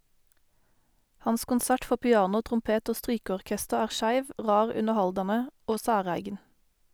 Hans konsert for piano, trompet og strykeorkester er skeiv, rar, underhaldande og særeigen.